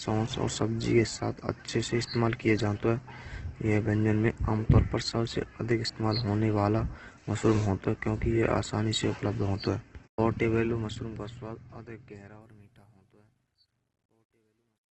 सॉस और सब्जी के साथ अच्छे से इस्तेमाल किया जाएँ है। यह व्यंजन में सबसे अधिक इस्तेमाल होने वाला मशरूम होता है। क्योंकि यह आसानी से उपलब्ध होता है। प्रीतेबल मशरूम का स्वाद अधिक गहरा और मीठो होता है। Portable mushroom